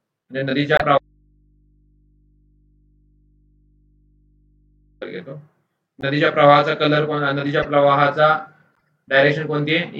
म्हणजे नदीच्या प्रवाहाचा घेतो नदीच्या प्रवाहाचा कलर कोण नदीच्या प्रवाहाचा डायरेक्शन कोणती आहे